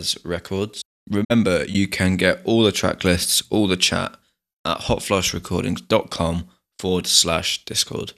Records. Remember, you can get all the track lists, all the chat at hotflushrecordings.com forward slash Discord.